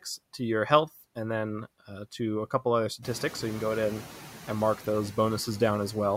to your health, and then uh, to a couple other statistics. So you can go ahead and, and mark those bonuses down as well.